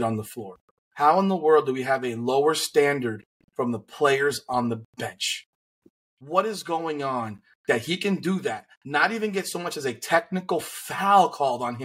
on the floor. How in the world do we have a lower standard from the players on the bench? What is going on that he can do that? Not even get so much as a technical foul called on him